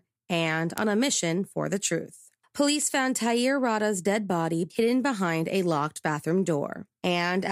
and on a mission for the truth. Police found Tair Rada's dead body hidden behind a locked bathroom door. And